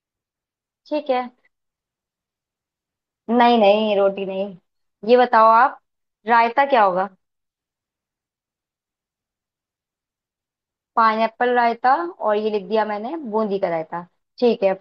ठीक है नहीं नहीं रोटी नहीं ये बताओ आप रायता क्या होगा पाइनएप्पल रायता और ये लिख दिया मैंने बूंदी का रायता ठीक है